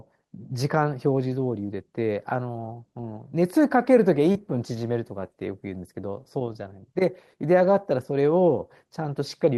時間表示通り茹でて、あの、うん、熱かけるときは1分縮めるとかってよく言うんですけど、そうじゃない。で、茹で上がったらそれをちゃんとしっかり